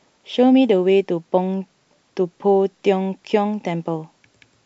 show me the way to to Poh Tiong Kiong Temple